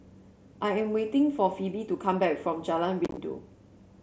I am waiting for Phebe to come back from Jalan Rindu